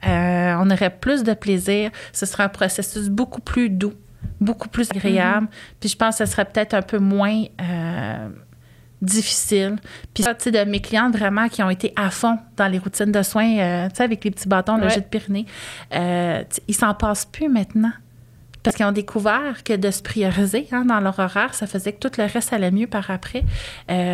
euh, on aurait plus de plaisir. Ce serait un processus beaucoup plus doux, beaucoup plus agréable. Mm-hmm. Puis je pense que ce serait peut-être un peu moins euh, difficile. Puis tu sais, de mes clients vraiment qui ont été à fond dans les routines de soins, euh, tu sais, avec les petits bâtons, le jet de Pyrénées, euh, ils s'en passent plus maintenant parce qu'ils ont découvert que de se prioriser hein, dans leur horaire, ça faisait que tout le reste allait mieux par après.